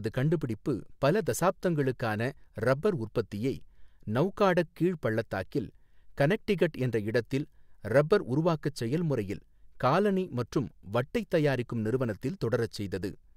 கண்டுபிடிப்பு பல தசாப்தங்களுக்கான இரப்பர் உற்பத்தியை நௌகாடக் கீழ் பள்ளத்தாக்கில் கனெக்டிகட் என்ற இடத்தில் இரப்பர் உருவாக்கச் செயல்முறையில் காலணி மற்றும் வட்டை தயாரிக்கும் நிறுவனத்தில் தொடரச்செய்தது.